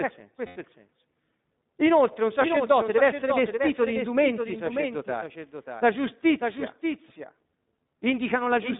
Ecco, questo è il senso. Inoltre, un sacerdote deve essere vestito di indumenti sacerdotali. La giustizia, indicano la